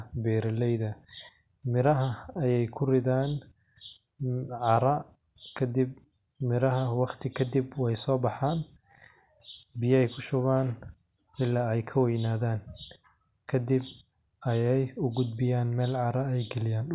beroleyda, miraha ay kuridhan cara miraha waqti kadib waysobaxan biyay kushuban ila ay kaweynadhan kadib aya ugudbiyan mel cara ay galiyan